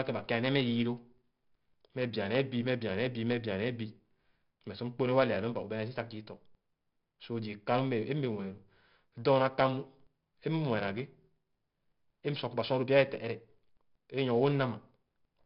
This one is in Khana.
ãya, ba kia nee meh yii lõõ, meh bian nee bii, meh bian nee bii, meh bian nee bii, mmeh sor mkpõ nee waa tɛa-loo, ba obea nee si ka kii tɔ. So zii kanu mbẽẽ mue lõ Dɔɔna kanu é mmue na ghe é msua kɔ ba sua loo pya ye te-ẽrẽ é nyo-wo nama.